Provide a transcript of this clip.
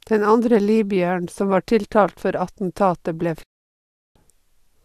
Den andre libyeren som var tiltalt for attentatet ble